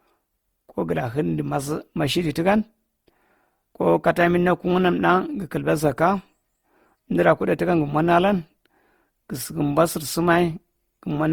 ko gula hindi masi mashidi takan ko ka taambi nak kugna tnaa gu kulba zakkaa emdura kuda tukan gu modnalan gudu kumba sur simay gu mod’naa